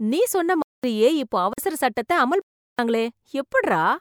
நீ சொன்ன மாதிரியே, இப்போ அவசர சட்டத்த அமல்படுத்திட்டாங்களே, எப்புட்றா?